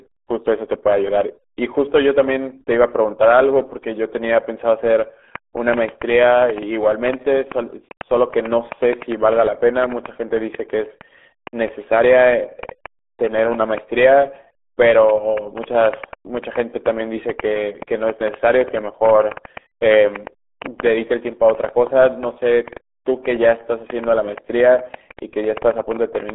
justo eso te pueda ayudar. Y justo yo también te iba a preguntar algo porque yo tenía pensado hacer una maestría igualmente, sol- solo que no sé si valga la pena. Mucha gente dice que es necesaria eh, tener una maestría, pero muchas, mucha gente también dice que, que no es necesario, que mejor em, dedique el tiempo a otra cosa. No sé, tú que ya estás haciendo la maestría y que ya estás a punto de